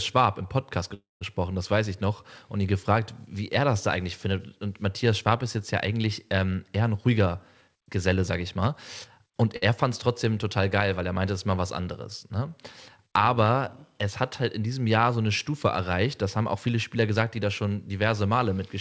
Schwab im Podcast gesprochen, das weiß ich noch, und ihn gefragt, wie er das da eigentlich findet. Und Matthias Schwab ist jetzt ja eigentlich ähm, eher ein ruhiger Geselle, sag ich mal. Und er fand es trotzdem total geil, weil er meinte, es ist mal was anderes. Ne? Aber es hat halt in diesem Jahr so eine Stufe erreicht, das haben auch viele Spieler gesagt, die da schon diverse Male